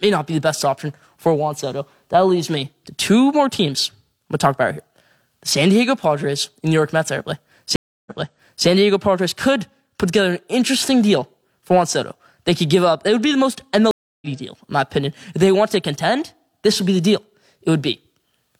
may not be the best option for Juan Soto. That leaves me to two more teams I'm going to talk about here. The San Diego Padres and New York Mets, I play. San Diego Padres could put together an interesting deal for Juan Soto. They could give up. It would be the most MLB ready deal, in my opinion. If they want to contend, this would be the deal it would be